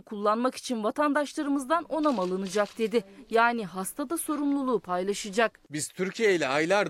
kullanmak için vatandaşlarımızdan onam alınacak dedi. Yani hastada sorumluluğu paylaşacak. Biz Türkiye ile aylardır